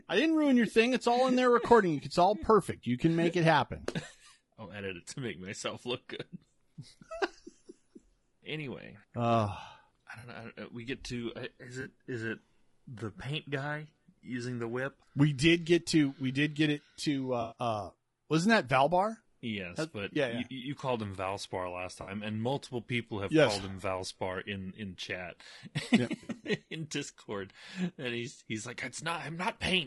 I didn't ruin your thing. It's all in there recording. It's all perfect. You can make it happen. I'll edit it to make myself look good. anyway, uh, I don't know. Uh, we get to uh, is it is it the paint guy using the whip? We did get to we did get it to uh, uh wasn't that Valbar? Yes, but yeah, yeah. You, you, called him Valspar last time, and multiple people have yes. called him Valspar in in chat, yep, yep. in Discord, and he's he's like, it's not, I'm not paint.